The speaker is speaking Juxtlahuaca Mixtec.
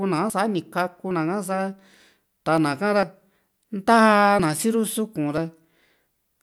sa´a ni kakuna sa tana ka´ra ntaa na sii´ru suku´n ra